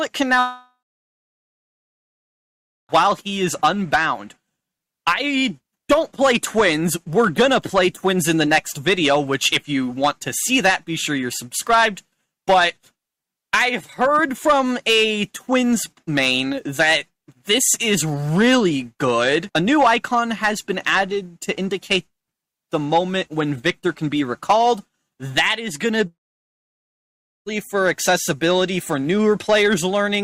can now while he is unbound. I don't play twins. We're gonna play twins in the next video, which if you want to see that, be sure you're subscribed. But I've heard from a twins main that this is really good. A new icon has been added to indicate the moment when Victor can be recalled. That is gonna for accessibility for newer players learning